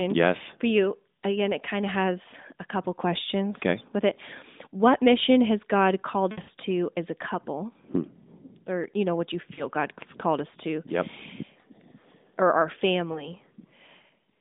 Yes. For you, again, it kind of has a couple questions. Okay. With it, what mission has God called us to as a couple? Hmm. Or you know what you feel God's called us to. Yep or our family.